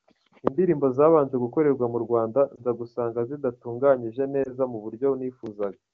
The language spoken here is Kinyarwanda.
Indirimbo zabanje gukorerwa mu Rwanda nza gusanga zidatunganyije neza mu buryo nifuzaga.